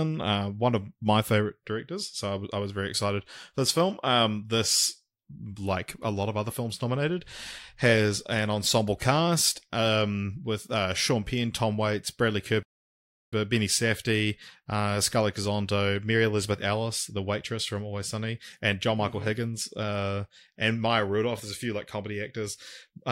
uh, one of my favorite directors. So I, w- I was very excited for this film. Um, this, like a lot of other films nominated, has an ensemble cast um, with uh, Sean Penn, Tom Waits, Bradley Cooper, Benny Safdie, uh, Skyler Gisondo, Mary Elizabeth Ellis, the waitress from Always Sunny, and John Michael mm-hmm. Higgins, uh, and Maya Rudolph. There's a few like comedy actors.